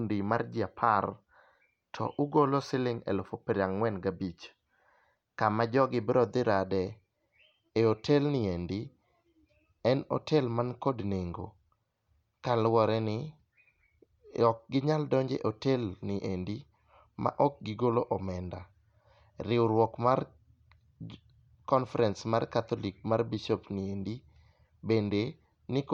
mar jii apar to ugolo siling alufu pra ng'wen gabich .Kama jogo bro dhi rade e otel ni endi en otel man kod nengo kaluwore ni ok ginyalo donje otel ni endi ma ok gigolo omenda. Riwruok mar conferenece mar catholic mar bishop ni endi bende nikod